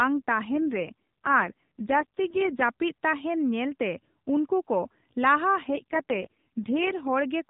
ᱵᱟᱝ ᱛᱟᱦᱮᱱ ᱨᱮ ᱟᱨ ᱡᱟᱹᱛᱥᱤ ᱜᱮ ᱡᱟᱹᱯᱤᱫ ᱛᱟᱦᱮᱱ ᱧᱮᱞᱛᱮ ᱩᱱᱠᱩ ᱠᱚ ᱞᱟᱦᱟ ᱦᱮᱡ ᱠᱟᱛᱮ ᱰᱷᱮᱨ ᱦᱚᱲᱜᱮ